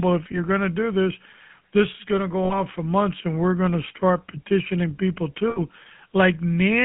but if you're going to do this, this is going to go on for months, and we're going to start petitioning people too, like Nancy